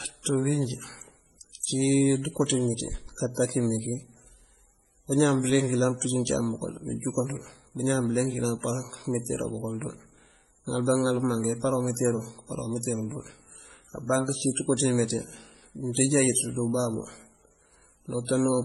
ţí biiwín njí, ací ţënko ţí meenţí, kata kí meenkí, bañaan bëliyëng búuyëlan pëënţi uncáam bëkël píinjunkandël. Bañaan bëliyëng káampáran mitirá bëkël dul. Mëëŋal bá këëŋal pëëmaŋ kii páraŋ umitiro dël, këëmparaŋ umitiroo dël. A bank cíin ţëko ţi meenţi mëëţíij ayënţú dí ubabú anáwëtanu